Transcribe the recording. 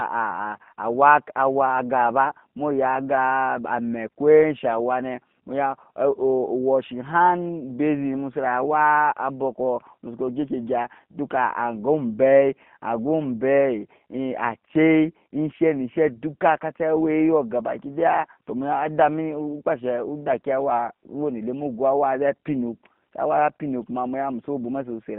Sara akake aga ba muya ga amɛ kwɛg shawa nɛ muya owashing hand basic wak abɔkɔɔ musuku ginkigya duka ajgu mbai ajgu mbai acɛi inshɛ ni inshɛ duka kaca wɛi yɔɔ gabakidaya tɔɔ muya adami ukpashɛ udakc awa u wɛi ni lim mu gɔɔ awazɛ pinnuke awa sa pinnuk